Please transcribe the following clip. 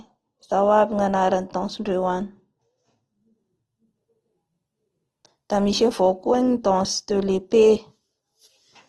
nifanagaro da nanome fomba fuhiran'olo amindreo agny hita taratsy zany reo amin'ny hira sy amin'ny asa tana.